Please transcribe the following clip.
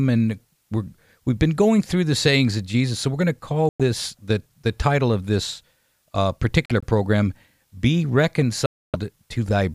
them. And we're, we've been going through the sayings of Jesus. So we're going to call this the, the title of this uh, particular program, Be Reconciled to Thy